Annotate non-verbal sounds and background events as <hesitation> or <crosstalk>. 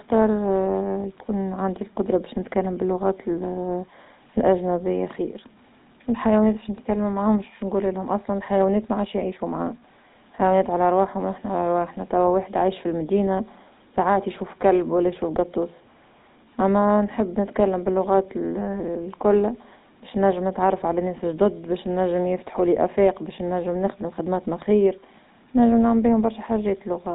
نختار <hesitation> يكون عندي القدرة باش نتكلم باللغات <hesitation> الأجنبية خير، الحيوانات باش نتكلمو معاهم باش نقولو لهم أصلا الحيوانات ما عادش يعيشو معانا، حيونات على رواحهم أحنا على رواحنا، توا واحد عايش في المدينة ساعات يشوف كلب ولا يشوف قطوس، أما نحب نتكلم باللغات <hesitation> الكلها باش نجم نتعرف على ناس جدد باش نجم يفتحولي تفاق باش نجم نخدم خدمات ما خير نجم نعمل بيهم برشا حاجات لغات.